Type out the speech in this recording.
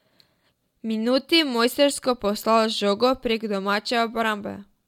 Minuti mojstrsko poslal žogo prek domače obrambe.